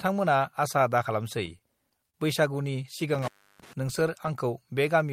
नोंथांमोना आसा दाखालामसै बैसागुनि सिगांङावनो नोंसोर आंखौ बे गामियाव